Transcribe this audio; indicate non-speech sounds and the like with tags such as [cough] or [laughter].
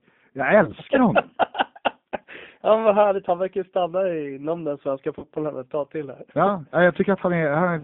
Jag älskar honom. [laughs] Ja, vad härligt, han verkar stanna inom den svenska fotbollen ett tag till här. Ja, jag tycker att han är, han är